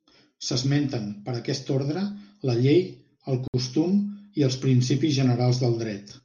S'esmenten, per aquest ordre, la llei, el costum i els principis generals del dret.